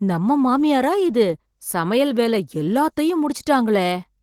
நம்ம மாமியாரா இது, சமையல் வேல எல்லாத்தயும் முடிச்சிட்டாங்களே.